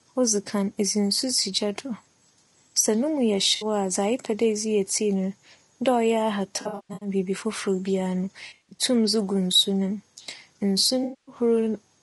odzi kan, edze nsu si gya do, sɛ no mu yɛ hyew a, dza epɛ dɛ edze yɛ tii no, dɛ ͻyɛ ahataw anaa biribi fofor biaa no itum dze gu nsu no mu. Nsu ehur